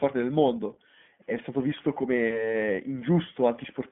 forte del mondo. È stato visto come ingiusto, antisportivo,